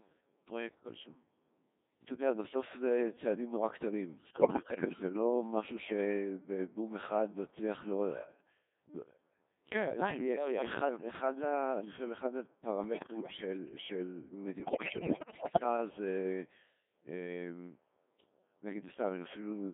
פרויקט כלשהו. אתה יודע, בסוף זה צעדים נורא קטנים. זאת אומרת, אה, זה לא משהו שבבום אחד מצליח לא... כן, עדיין. אה, לא, אחד, אחד אני חושב, אחד הפרמטרים של, של מדידה של הצלחה זה... אמ, נגיד, סתם, אני אפילו נדבר